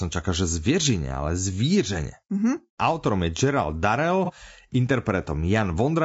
som čakal, že zvieřine, ale zvířene. Mm -hmm. Autorom je Gerald Darrell, interpretom Jan